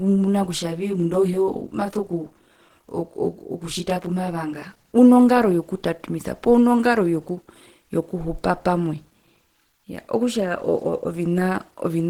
ngumuna kutjavi omundu auhe maso kuuu oku oku okutjita pumavanga unongaro yokutatumisa poo unongaro yokuhupa pamwe iyaa okutja ovinaa ovina